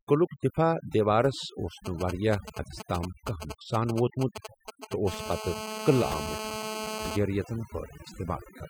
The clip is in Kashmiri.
قٕلُک دِفاع دیوارَس اوس نہٕ واریٛاہ حدَس تام کانٛہہ نۄقصان وۄتمُت، تہٕ اوس پتہٕ قٕلہٕ آمُت گیریژن پٲٹھۍ اِستعمال